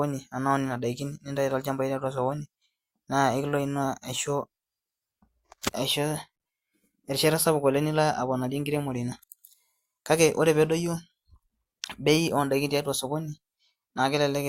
sokon i anaa onena daikin nintai tolchambai tiatua sokoni naa ekilo ina aisho erishata sapuk oleng nilo aponarie enkiremore ino kake ore peedoyio bei ondaikin tiatua osokoni naa kelelek